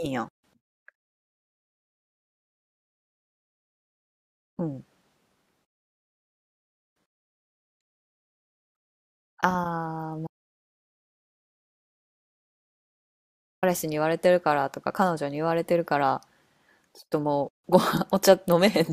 いんや。うん。ああ、ま彼氏に言われてるからとか、彼女に言われてるから、ちょっともう、ご飯、お茶飲めへん